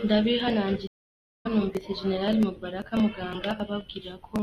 Ndabihanangiriza numvise generali Mubaraka Muganga ababwirako